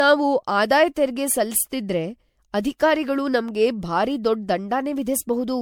ನಾವು ಆದಾಯ್ ತೆರಿಗೆ ಸಲ್ಲಿಸ್ದಿದ್ರೆ, ಅಧಿಕಾರಿಗಳು ನಮ್ಗೆ‌ ಭಾರೀ ದೊಡ್ಡ್ ದಂಡನೇ ವಿಧಿಸ್ಬಹುದು.